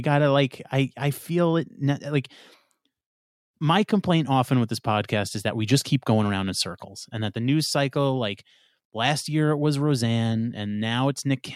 gotta like I I feel it like my complaint often with this podcast is that we just keep going around in circles and that the news cycle like last year it was Roseanne and now it's Nick